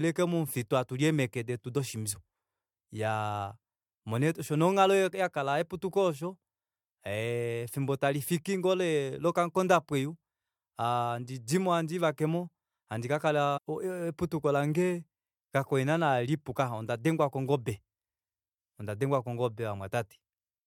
ashike momufitu hatuli eemeke detu doshimbpyu osho nee onghalo yakala yeputuko efimbo talifiki lokamukondapweyu handi dimo handivakemo handi kakala eputuko lange kakwali naana lipu kaya ondadengwa kongobe ondadengwa kongobe vamwatate